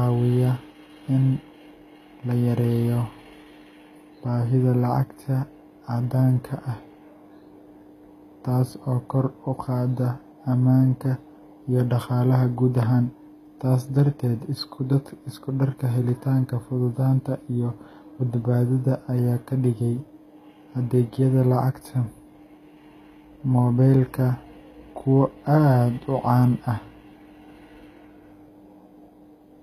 caawiyaa in la yareeyo baahida lacagta caddaanka ah, taas oo kor u qaada ammaanka iyo dhaqaalaha guud ahaan. Taas darteed, isku darka helitaanka, fududaanta, iyo badbaadada ayaa ka dhigay adeegyada lacagta moobilka kuwo aad u caan ah.